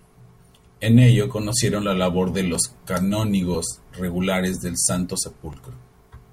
En ello conocieron la labor de los Canónigos Regulares del Santo Sepulcro.